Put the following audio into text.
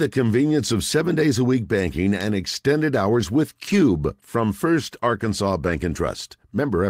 the convenience of seven days a week banking and extended hours with Cube from First Arkansas Bank and Trust, member